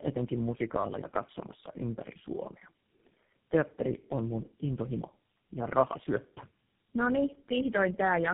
etenkin musikaaleja katsomassa ympäri Suomea. Teatteri on mun intohimo ja rahasyöppä. No niin, vihdoin tämä